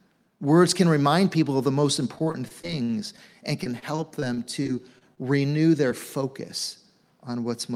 Words can remind people of the most important things and can help them to renew their focus on what's